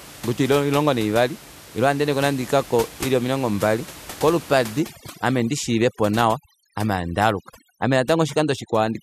kutya omulongo naivali ile handendeko nande oikako ili omilongo mbali kolupadi ame ndishiiveppo nawa ame handaaluka ame natango oshikando shikwao